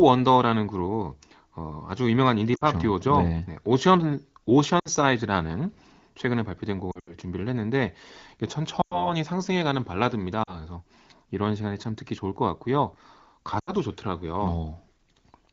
원더라는 그룹 어, 아주 유명한 인디팝 듀오죠. 네. 오션 오션 사이즈라는 최근에 발표된 곡을 준비를 했는데 천천히 상승해가는 발라드입니다. 그래서 이런 시간에 참 듣기 좋을 것 같고요. 가사도 좋더라고요. 어.